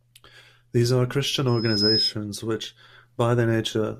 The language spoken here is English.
These are Christian organizations which, by their nature,